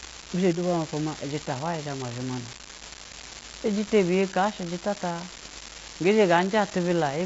bɛ zhɛ u mapa ma jɛta hwayi zha ma zhɛmana, jɛta biyɛ ka shi jɛta ngɛ zhɛ ugɛ tu bile, ini